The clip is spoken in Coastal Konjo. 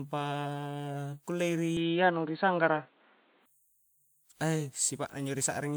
nampa kulle rianu, ri sanggara sipakna injo ri sakring